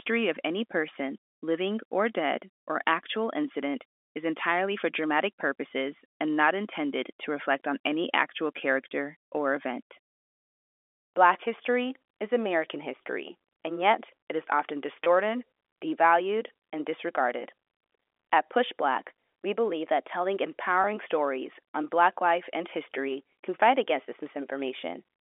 history of any person, living or dead, or actual incident is entirely for dramatic purposes and not intended to reflect on any actual character or event. Black history is American history, and yet it is often distorted, devalued, and disregarded. At Push Black, we believe that telling empowering stories on Black life and history can fight against this misinformation